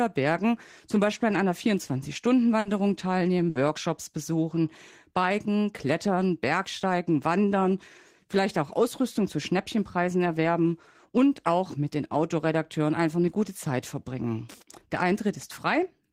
Bergen zum Beispiel an einer 24-Stunden-Wanderung teilnehmen, Workshops besuchen, Biken, Klettern, Bergsteigen, Wandern, vielleicht auch Ausrüstung zu Schnäppchenpreisen erwerben und auch mit den Autoredakteuren einfach eine gute Zeit verbringen. Der Eintritt ist frei,